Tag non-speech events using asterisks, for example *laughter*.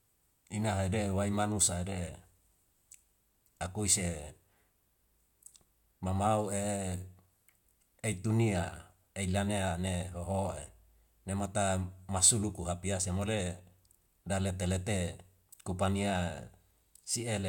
Ina hede wai manu sa ede akuise mamau *hesitation* ei tunia ei lanea ne hoho *hesitation* nemata masuluku hapiase mo le da lete lete ku pania si ele